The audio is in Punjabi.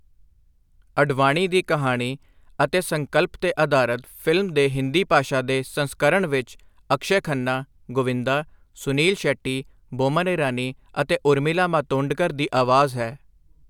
ਅਡਵਾਨੀ ਦੀ ਕਹਾਣੀ ਅਤੇ ਸੰਕਲਪ 'ਤੇ ਅਧਾਰਤ, ਫਿਲਮ ਦੇ ਹਿੰਦੀ ਭਾਸ਼ਾ ਦੇ ਸੰਸਕਰਣ ਵਿੱਚ ਅਕਸ਼ੈ ਖੰਨਾ, ਗੋਵਿੰਦਾ, ਸੁਨੀਲ ਸ਼ੈੱਟੀ, ਬੋਮਨ ਇਰਾਨੀ ਅਤੇ ਉਰਮਿਲਾ ਮਾਤੋਂਡਕਰ ਦੀ ਆਵਾਜ਼ ਹੈ।